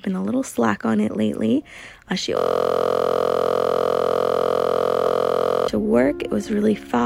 been a little slack on it lately. Uh, she to work. It was really